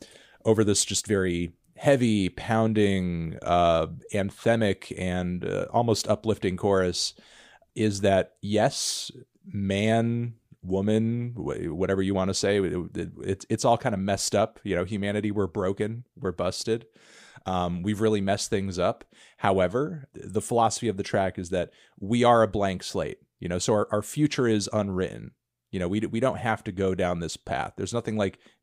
over this just very heavy, pounding, uh, anthemic, and uh, almost uplifting chorus is that yes, man woman, whatever you want to say. It, it, it's it's all kind of messed up. You know, humanity, we're broken, we're busted. Um, we've really messed things up. However, the philosophy of the track is that we are a blank slate. You know, so our, our future is unwritten. You know, we, we don't have to go down this path. There's nothing like